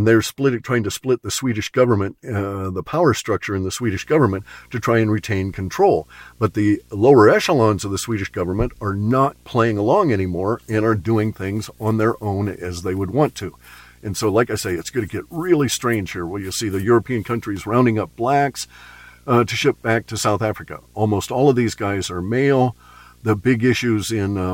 they're split, trying to split the Swedish government, uh, the power structure in the Swedish government to try and retain control. But the lower echelons of the Swedish government are not playing along anymore and are doing things on their own as they would want to. And so, like I say, it's going to get really strange here where you see the European countries rounding up blacks uh, to ship back to South Africa. Almost all of these guys are male. The big issues in